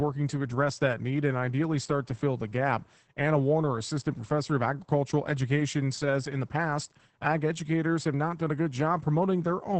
working to address that need and ideally start to fill the gap. Anna Warner, assistant professor of agricultural education, says in the past, ag educators have not done a good job promoting their